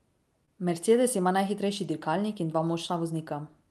Mercedes ima najhitrejši dirkalnik in dva močna voznika.